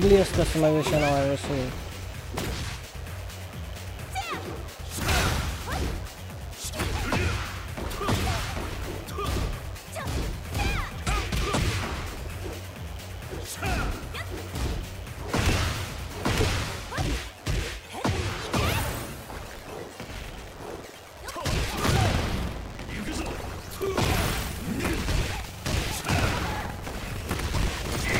ugliest customization I've ever seen.